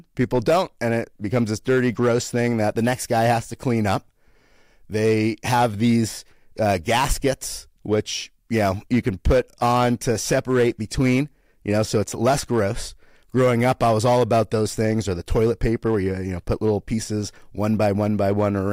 people don't, and it becomes this dirty, gross thing that the next guy has to clean up. They have these uh, gaskets, which you know, you can put on to separate between, you know, so it's less gross. Growing up, I was all about those things or the toilet paper where you, you know, put little pieces one by one by one